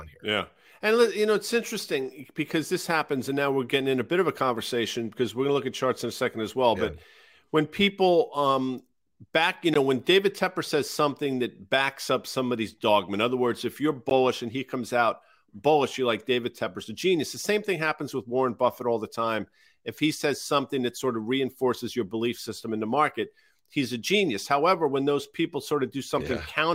here. Yeah. And, you know, it's interesting because this happens, and now we're getting in a bit of a conversation because we're going to look at charts in a second as well. Yeah. But when people, um, back, you know, when David Tepper says something that backs up somebody's dogma, in other words, if you're bullish and he comes out bullish, you're like, David Tepper's a genius. The same thing happens with Warren Buffett all the time. If he says something that sort of reinforces your belief system in the market, he's a genius. However, when those people sort of do something yeah. counter